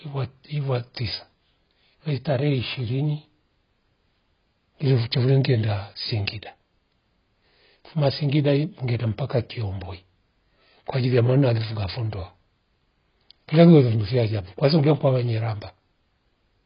iwaat- iwatisa me tarehe ishirini, revucha varenge ngianda singida fuma singida yi hungeta mpaka tiomboi kwa ajili ya mwana ale funga fondoa. Kira lweuje fumiriavo kwazo ndokwa wanyeramab